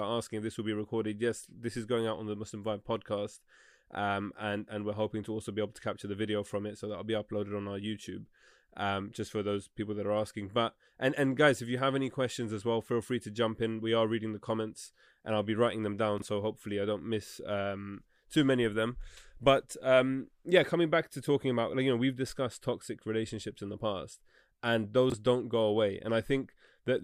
are asking if this will be recorded. Yes, this is going out on the Muslim Vibe podcast um, and and we're hoping to also be able to capture the video from it, so that'll be uploaded on our YouTube. Um, just for those people that are asking, but and and guys, if you have any questions as well, feel free to jump in. We are reading the comments, and I'll be writing them down, so hopefully I don't miss um, too many of them. But um, yeah, coming back to talking about, like, you know, we've discussed toxic relationships in the past, and those don't go away. And I think that